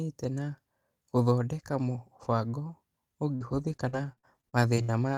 na gũthondeka mũbango ũngĩhũthĩka na mathĩna ma